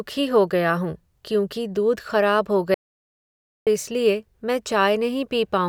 दुखी हो गया हूं क्योंकि दूध खराब हो इसलिए मैं चाय नहीं पी